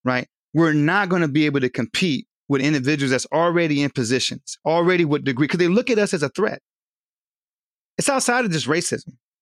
right? We're not going to be able to compete with individuals that's already in positions, already with degree, because they look at us as a threat. It's outside of just racism,